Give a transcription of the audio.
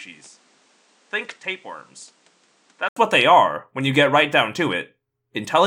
species. Think tapeworms. That's what they are when you get right down to it intelligent